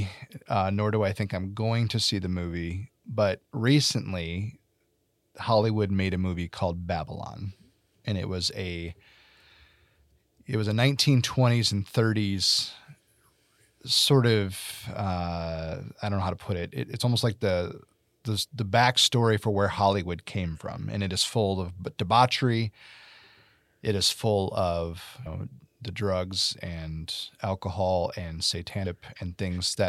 uh, nor do I think I'm going to see the movie. But recently, Hollywood made a movie called Babylon, and it was a it was a 1920s and 30s sort of uh, I don't know how to put it. it it's almost like the the, the backstory for where Hollywood came from, and it is full of debauchery. It is full of know the drugs and alcohol and satanic worship and things that